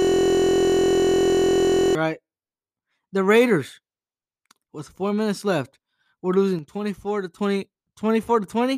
this Right, the Raiders, with four minutes left, were losing 24 to 20, 24 to 20